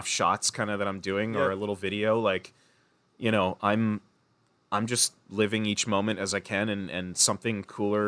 shots kind of that I'm doing yep. or a little video like you know I'm I'm just living each moment as I can and and something cooler